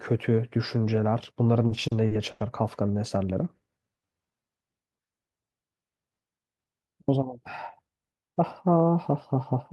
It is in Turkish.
kötü düşünceler bunların içinde geçer Kafka'nın eserleri. O zaman ha ha ha ha ha